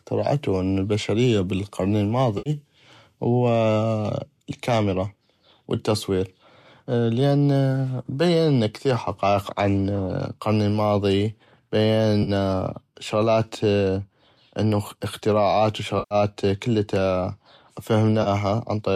اخترعتو البشرية بل القرن الماضي هو الكامرة والتصوير لان بين كثيغ حقائق عن القرن الماضي بين شغلات انو اختراعات وشغلات كلتا فهمناها عن طريق